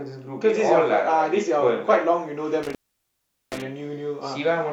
cause this is your f~ this is your quite long you know them your new new ah